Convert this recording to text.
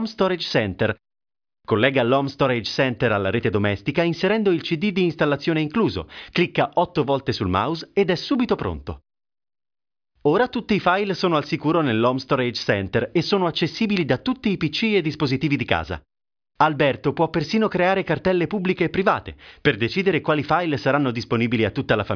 Storage Center Collega l'Home Storage Center alla rete domestica inserendo il CD di installazione incluso, clicca 8 volte sul mouse ed è subito pronto. Ora tutti i file sono al sicuro nell'Home Storage Center e sono accessibili da tutti i PC e dispositivi di casa. Alberto può persino creare cartelle pubbliche e private per decidere quali file saranno disponibili a tutta la